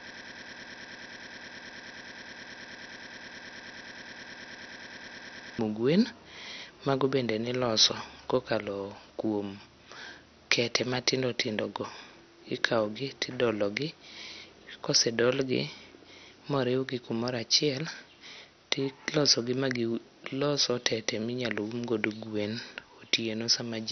umo go gwen , mago bend ene iloso kokalo kuom kete matindo tindo go, ikawgi tidolo gi, kosedol gi moriwgi kumoro achiel tilosogi ma gilos otete minyal um godo gwen otieno sama jii